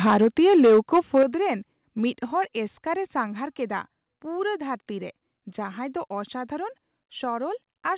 ᱵᱷᱟᱨᱚᱛᱤᱭᱟᱹ ᱞᱟᱹᱣᱠᱟᱹ ᱯᱷᱟᱹᱫ ᱨᱮᱱ ᱢᱤᱫ ᱦᱚᱲ ᱮᱥᱠᱟᱨᱮ ᱥᱟᱸᱜᱷᱟᱨ ᱠᱮᱫᱟ ᱯᱩᱨᱟᱹ ᱫᱷᱟᱹᱨᱛᱤᱨᱮ ᱾ ᱡᱟᱦᱟᱭ ᱫᱚ ᱚᱥᱟᱫᱷᱟᱨᱚᱱ, ᱥᱚᱨᱚᱞ ᱟᱨ